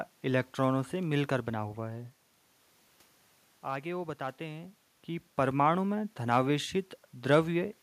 इलेक्ट्रॉनों से मिलकर बना हुआ है आगे वो बताते हैं कि परमाणु में धनावेशित द्रव्य